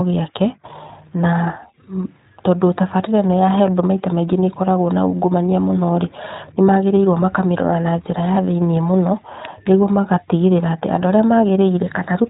gĩake, na tondũ tabarĩra ĩno ya HELB maita maingĩ nĩkoragwo na ungumania mũno rĩ, nĩmagĩrĩirwo makamĩrora na njĩra ya thĩ-inĩ mũno, nĩguo magatigĩrĩra atĩ andũ arĩa magĩrĩire kana arutwo